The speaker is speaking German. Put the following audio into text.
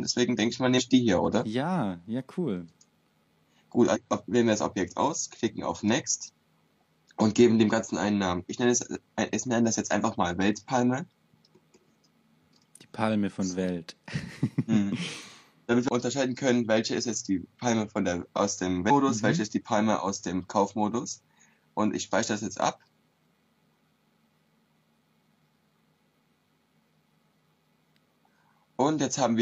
deswegen denke ich mal, nehmen gleich die hier, oder? Ja, ja, cool. Gut, wählen wir das Objekt aus, klicken auf Next und geben dem Ganzen einen Namen. Ich nenne, es, äh, ich nenne das jetzt einfach mal Weltpalme. Die Palme von Welt. Mhm. Damit unterscheiden können, welche ist jetzt die Palme von der, aus dem Weltenmodus, mhm. welche ist die Palme aus dem Kaufmodus. Und ich speichere das jetzt ab Und jetzt haben wir